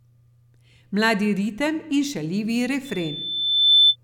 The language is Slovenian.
Mladi ritem in šaljivi refren.